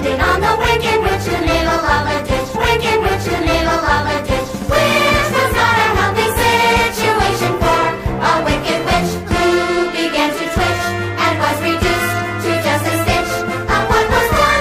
on the wicked witch in the middle of a ditch. Which was not a healthy situation for a wicked witch who began to twitch and was reduced to just a stitch of what was once